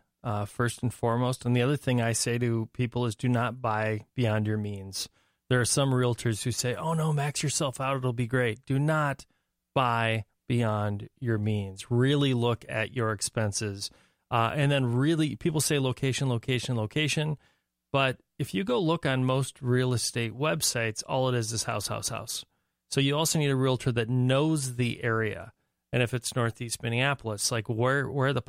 Uh, first and foremost. And the other thing I say to people is do not buy beyond your means. There are some realtors who say, oh no, max yourself out, it'll be great. Do not buy beyond your means. Really look at your expenses. Uh, and then, really, people say location, location, location. But if you go look on most real estate websites, all it is is house, house, house. So you also need a realtor that knows the area. And if it's Northeast Minneapolis, like where where are the